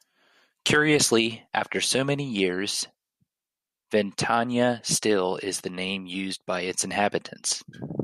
Curiously, after so many years, Ventania still is the name used by its inhabitants.